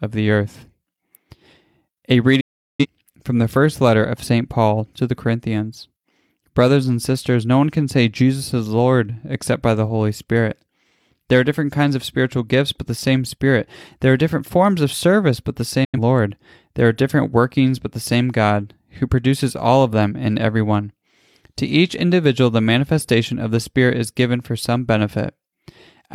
of the earth. A reading from the first letter of St. Paul to the Corinthians Brothers and sisters, no one can say Jesus is Lord except by the Holy Spirit. There are different kinds of spiritual gifts, but the same Spirit. There are different forms of service, but the same Lord. There are different workings, but the same God, who produces all of them in everyone. To each individual, the manifestation of the Spirit is given for some benefit.